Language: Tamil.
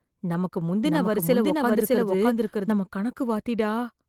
நமக்கு முந்தின வரிசைல உட்காந்து இருக்கறது நம்ம கணக்கு வாத்திடா.